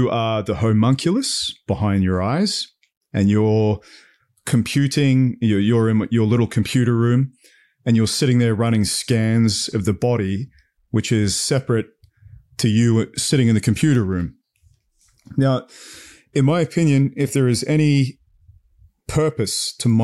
are the homunculus behind your eyes, and you're computing, you're, you're in your little computer room, and you're sitting there running scans of the body, which is separate to you sitting in the computer room. Now, in my opinion, if there is any purpose to